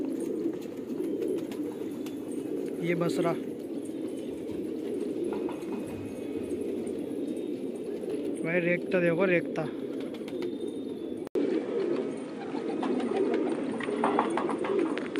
ये बसरा भाई रेखता देखो रेखता